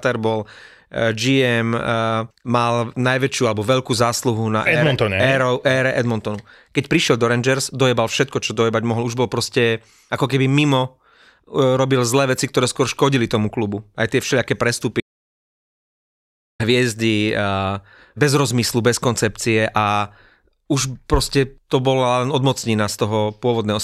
bol uh, eh, GM, uh, eh, mal najväčšiu alebo veľkú zásluhu na ére, ére Edmontonu. Keď prišiel do Rangers, dojebal všetko, čo dojebať mohol. Už bol proste ako keby mimo eh, robil zlé veci, ktoré skôr škodili tomu klubu. Aj tie všelijaké prestupy hviezdy bez rozmyslu, bez koncepcie a už proste to bola len odmocnina z toho pôvodného